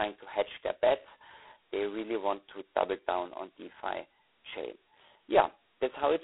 trying to hedge their bets they really want to double down on defi chain yeah that's how it